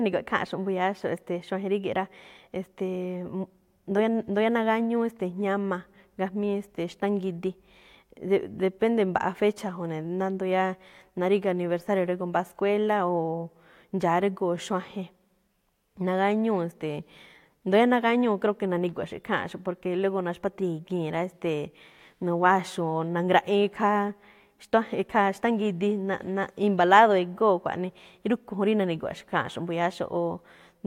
na̱ni̱gua̱ꞌxo̱ꞌ ikháanꞌxo̱ꞌ mbu̱ya̱áxo̱ꞌ, e̱ste̱e̱, xuajen ríge̱ꞌ rá, e̱ste̱e̱, ndóo yáá nagáñúú, ste̱e̱, jñáma gajmíí, ste̱e̱, xtángidi. De- depende mbaꞌa fecha juun ne̱, ndo yáá naríga̱ aniversario régo̱o̱ mbá escuela, oo ndxa̱a̱ régo̱o̱ xuajen. Nagáñúu̱, ste̱e̱, ndóo yáá nagáñúu̱, creo que na̱ni̱gua̱ꞌxo̱ꞌ ikháanꞌxo̱ꞌ, porque luego naxpátri̱gii̱n rá, e̱ste̱e̱, nuguáxuu̱n o na̱ngra̱ꞌiin khaa xtuájen, khaa xtángidi, naꞌ-na i̱mba̱ lado egóo̱ kuaꞌnii. Rúꞌkho̱ juun rí na̱ni̱gua̱ꞌxo̱ꞌ kháanꞌxo̱ꞌ mbu̱ya̱áxo̱ꞌ. Oo